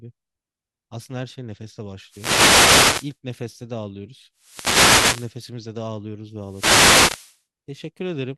gibi. Aslında her şey nefeste başlıyor. İlk nefeste de ağlıyoruz. Belki son nefesimizde de ağlıyoruz ve ağlatıyoruz. Teşekkür ederim.